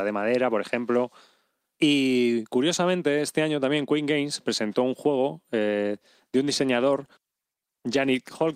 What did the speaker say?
de madera, por ejemplo. Y curiosamente, este año también Queen Games presentó un juego de un diseñador, Janet